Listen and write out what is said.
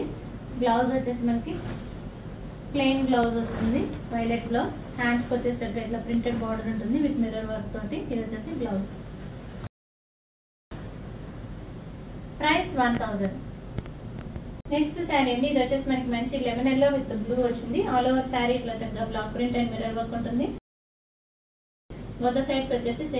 blouse వచ్చేసి మనకి plain blouse వస్తుంది వైలెట్ బ్లౌజ్ హ్యాండ్స్కి వచ్చేసరికి ఇట్లా ప్రింటెడ్ బార్డర్ ఉంటుంది విత్ మిర్రర్ వర్క్ తోటి ఇది వచ్చేసి blouse price one thousand next sari అండి ఇది వచ్చేసి మనకి మంచి లెమన్ ఎల్లో విత్ బ్లూ వచ్చింది ఆల్ ఓవర్ శారీ ఇట్లా చక్కగా black print and mirror work ఉంటుంది వద్ద సైడ్స్ వచ్చేసి